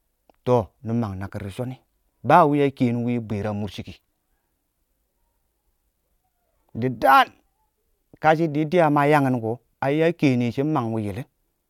tɔ nɪ mang nakɪr dɪ shɔni wɪɪn a kɛɛn nɪ bwir a mʊrshiki nɪ daan kə shɪ dɪ dɪya ma yangikɛ ai a kɛɛnisin mang wɪɪn yɪlɪn